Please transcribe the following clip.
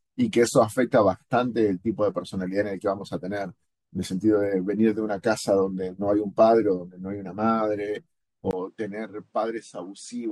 y que eso afecta bastante el tipo de personalidad en el que vamos a tener. En el sentido de venir de una casa donde no hay un padre o donde no hay una madre, o tener padres abusivos,